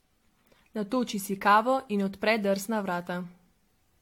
Natoči si kavo in odpre drsna vrata.